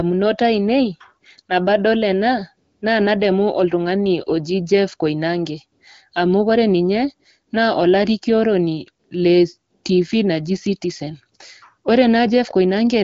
indamunot aainei, nabo adol ena, naa nademu oltung'ani oji Jeff Koinange. Amu ore ninye naa olarikioroni le TV naji Citizen. Ore naa Jeff Koinange